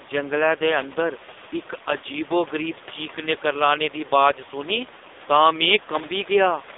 जंगलै दे अंदर इक अजीबो-गरीब चीकने-करलाने दी अवाज सुनी तां में कंबी गेआ।